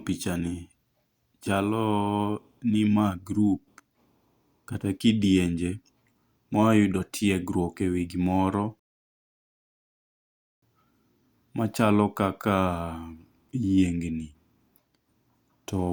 picha ni chalo ni ma group kata kidienje moa yudo tiegruok e gimoro machalo kaka yiengni. To